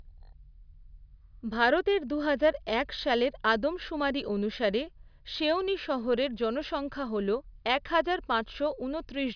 ভারতের দুহাজার এক সালের আদমশুমারি অনুসারে সেওনি শহরের জনসংখ্যা হল একহাজার, পাঁচশো ঊনত্রিশ